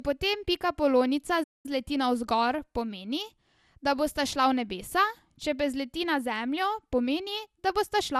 potem pikapolonica zleti navzgor, pomeni, da bosta šla v nebesa, če pa zleti na zemljo, pomeni, da bosta šla